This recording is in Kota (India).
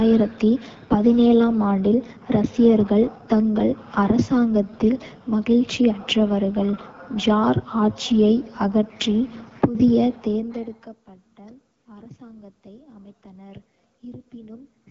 1917 ஆம் ஆண்டில், ரஷ்யர்கள், தங்கள் அரசாங்கத்தில் மகிழ்ச்சியற்றவர்கள், ஜார் ஆட்சியை அகற்றி புதிய தேர்ந்தெடுக்கப்பட்ட அரசாங்கத்தை அமைத்தனர். இருப்பினும்,